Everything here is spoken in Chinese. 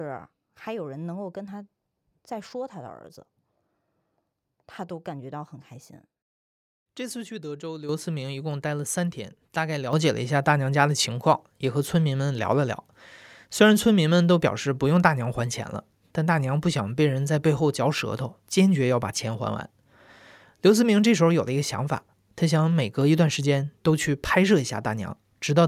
是还有人能够跟他再说他的儿子，他都感觉到很开心。这次去德州，刘思明一共待了三天，大概了解了一下大娘家的情况，也和村民们聊了聊。虽然村民们都表示不用大娘还钱了，但大娘不想被人在背后嚼舌头，坚决要把钱还完。刘思明这时候有了一个想法，他想每隔一段时间都去拍摄一下大娘。直到